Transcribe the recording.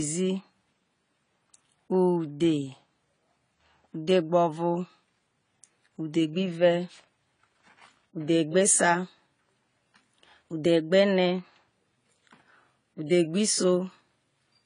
izi lidhe udhgbovo udhegbeive udhe gbo esa ughego ene udeghbo ene